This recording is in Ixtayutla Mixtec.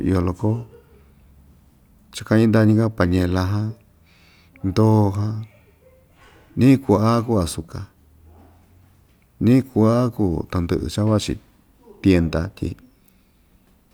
iyo loko cha‑ka'in ndañi‑ka pañela jan ndoo jan ñi'i kua'a kuu asuka ñi'i ku'a kuu tandɨ'ɨ cha vachi tienta tyi